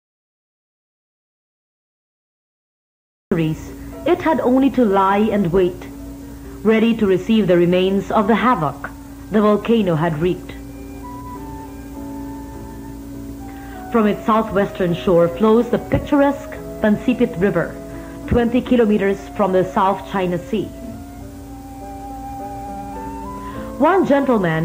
centuries, it had only to lie and wait, ready to receive the remains of the havoc the volcano had wreaked. From its southwestern shore flows the picturesque Pansipit River, 20 kilometers from the South China Sea. One gentleman